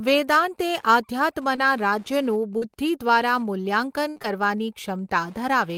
વેદાંત એ આધ્યાત્મનાં રાજ્યનું બુદ્ધિ દ્વારા મુલ્યાંકન કરવાની ક્ષમતા ધરાવે